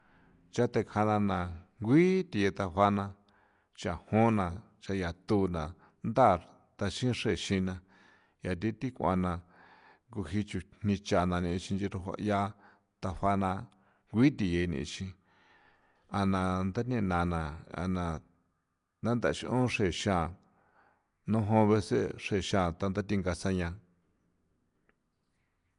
cha tekjana na ngui thie tajuana cha'jona cha ya tuna ntha tha xin xrexena ya thi thi kuana ko jii chujni jinichana are ixin rujucha'a tajuana ngui thie ixin ja na tha nthaxra u xraxexa nu jon ve xexa tanda thinga sa'ña.